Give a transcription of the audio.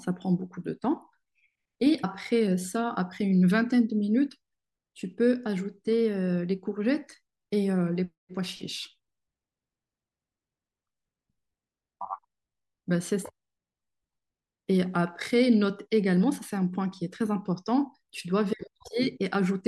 ça prend beaucoup de temps. Et après euh, ça, après une vingtaine de minutes, tu peux ajouter euh, les courgettes et euh, les pois chiches. Ben, c'est ça. Et après, note également, ça c'est un point qui est très important, tu dois vérifier et ajouter